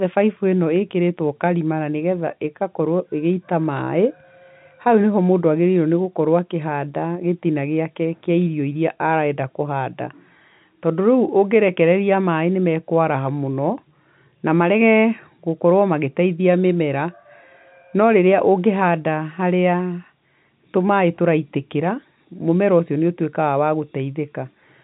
baibũ ĩno ĩkĩrĩtwo karima na nĩgetha ĩgakorwo ĩgĩita maĩ, hau nĩho mũndũ agĩrĩrwo nĩ gũkorwo akĩhanda gĩtina gĩake kĩa irio irĩa arenda kũhanda, tondũ rĩu ũngĩrekereria maĩ nĩ mekwaraha mũno, na marege gũkorwo magĩteithia mĩmera, no rĩrĩa ũngĩhanda harĩa tũmaĩ tũraitĩkĩra, mũmera ũcio nĩ ũtuĩkaga wa gũteithĩka,